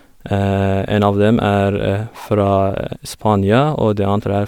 En av dem er fra Spania, og den andre er